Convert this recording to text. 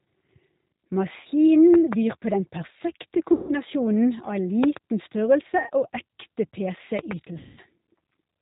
Maskinen byr på den perfekte kombinasjonen av liten størrelse og ekte pc-ytelse.